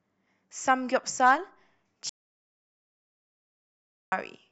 Samgyeopsal Curry